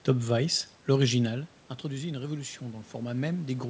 Top-Vice, l’original, introduisit une révolution dans le format même des groupes